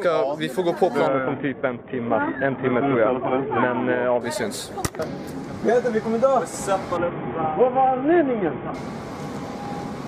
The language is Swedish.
ska, vi får gå på planet om typ en timme, en timme tror jag. Men eh, ja, vi syns. Peter, vi kommer dö! Vad var anledningen?